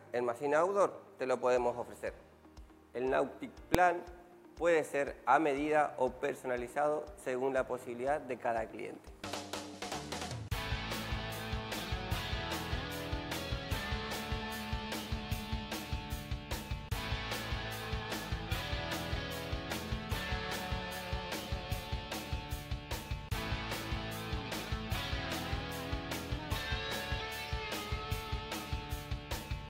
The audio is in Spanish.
en Machine Outdoor te lo podemos ofrecer. El Nautic Plan puede ser a medida o personalizado según la posibilidad de cada cliente.